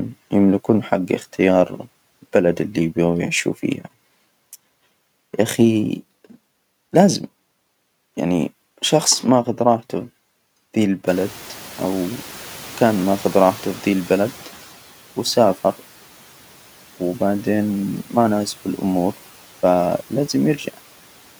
يملكون حج إختيار البلد اللي يبو يعيشوا فيها، يا أخي لازم يعني شخص ماخذ راحته في ذى البلد أو كان ماخد راحته في ذي البلد وسافر، وبعدين ما يناسب الأمور، فلازم يرجع